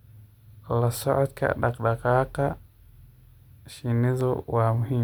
La socodka dhaqdhaqaaqa shinnidu waa muhiim.